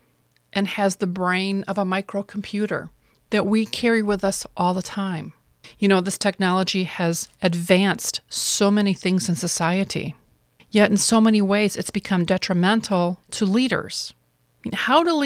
and has the brain of a microcomputer that we carry with us all the time. You know, this technology has advanced so many things in society, yet, in so many ways, it's become detrimental to leaders. I mean, how do